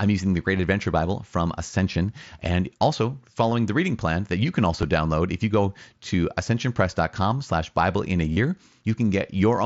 I'm using the Great Adventure Bible from Ascension and also following the reading plan that you can also download if you go to ascensionpress.com slash Bible in a year. You can get your